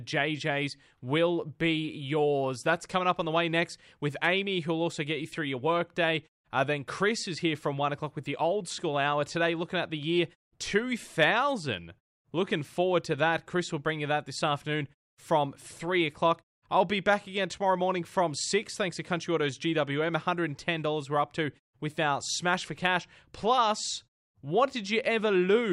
JJ's, will be yours. That's coming up on the way next with Amy, who'll also get you through your workday. Uh, then Chris is here from 1 o'clock with the old school hour today, looking at the year 2000 looking forward to that. Chris will bring you that this afternoon from 3 o'clock. I'll be back again tomorrow morning from 6, thanks to Country Autos GWM. $110 we're up to with our Smash for Cash. Plus, what did you ever